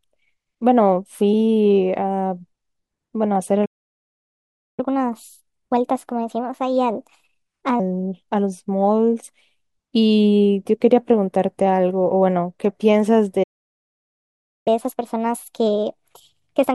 bueno, fui a, bueno, a hacer algunas vueltas, como decimos, ahí al, al, a los malls y yo quería preguntarte algo, o bueno, ¿qué piensas de esas personas que que están